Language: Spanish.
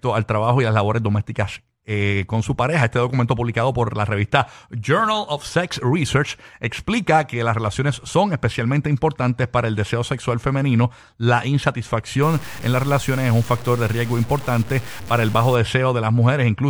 al trabajo y las labores domésticas eh, con su pareja. Este documento publicado por la revista Journal of Sex Research explica que las relaciones son especialmente importantes para el deseo sexual femenino. La insatisfacción en las relaciones es un factor de riesgo importante para el bajo deseo de las mujeres, incluso